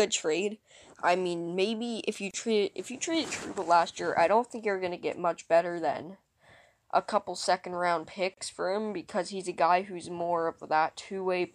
good trade. I mean, maybe if you traded if you traded Trouba last year, I don't think you're gonna get much better than a couple second round picks for him because he's a guy who's more of that two way